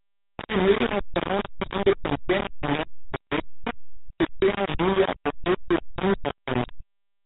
Tudi merjeno s harmoničnim indeksom cen življenjskih potrebščin se cene julija v povprečju niso spremenile.